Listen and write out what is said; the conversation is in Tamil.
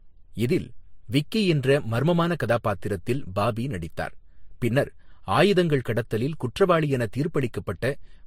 இதில் விக்கி என்ற மர்மமான கதாபாத்திரத்தில் பாபி நடித்தார், பின்னர் ஆயுதங்கள் கடத்தலில் குற்றவாளி என தீர்ப்பளிக்கப்பட்ட